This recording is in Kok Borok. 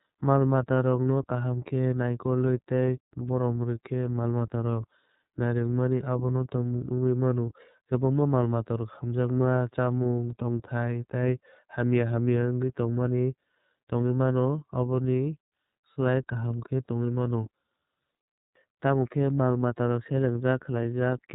Mal matarokno kaham khe naikolwi tei borom rwkhe mal matarokno narwkmani abo tongmung wngwi mano. Kwbangma mal matarok hamjakma chamung tongthai tei hamya hamya wngwi tongwi mano boni slai kaham khe tongwi mano. Tamokhe mal matarokno chelengjak khlaijak